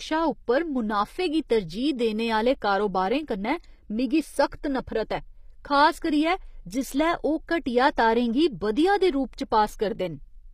उप्पर मुनाफे गी तरजीह् देने आह्‌ले कारोबारें कन्नै मिगी सख्त नफरत ऐ, खास करियै जिसलै ओह् घटिया तारें गी बधिया दे रूप च पास करदे न।